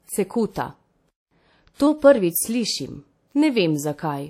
Cekuta: "To prvič slišim, ne vem zakaj.